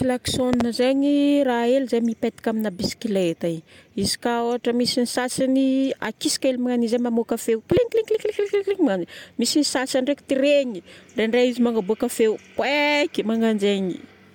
Klaxon zegny, raha hely izay mipetaka amina bisikileta igny. Izy ka ohatra misy ny sasany akisaka hely amin'izay mamoaka feo klik klik klik klik man. Misy ny sasany ndraiky tiregny, ndraindray izy magnaboaka feo goaink, magnano zegny.